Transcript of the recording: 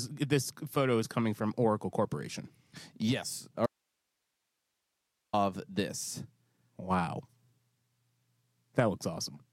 this photo is coming from Oracle Corporation. Yes. All of this. Wow, that looks awesome